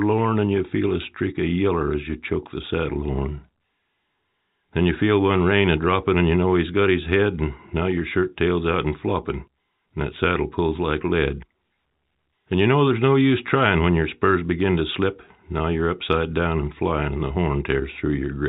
forlorn, and you feel a streak of yeller as you choke the saddle horn. Then you feel one rein a droppin', and you know he's got his head, and now your shirt tail's out and floppin', and that saddle pulls like lead. And you know there's no use tryin' when your spurs begin to slip. Now you're upside down and flyin', and the horn tears through your grip.